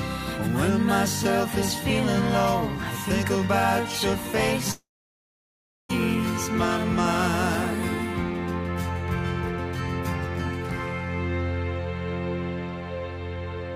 When myself is feeling low, I think about your face ease my mind.